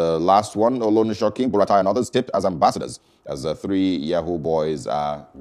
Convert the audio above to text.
last one, Olonisakin, Buratai and others tipped as ambassadors as the three Yahoo boys are